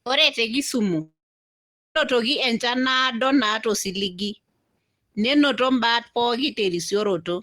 Ore te Kisumu nenotoki enchan naado naata osiligi, nenoto imbat pooki terisioroto.